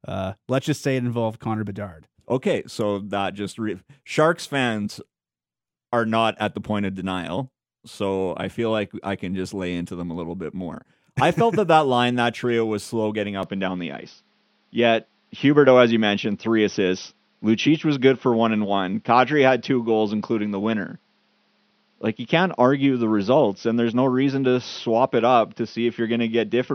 Uh, let's just say it involved Connor Bedard. Okay, so that just re- Sharks fans are not at the point of denial, so I feel like I can just lay into them a little bit more. I felt that that line, that trio, was slow getting up and down the ice. Yet Huberdeau, as you mentioned, three assists. Lucic was good for one and one. Kadri had two goals, including the winner. Like you can't argue the results, and there's no reason to swap it up to see if you're going to get different